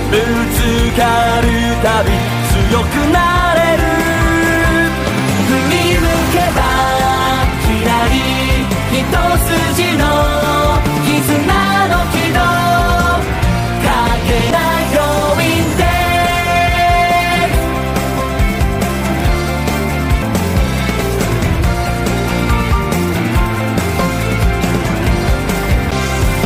ぶつかるたび強くなる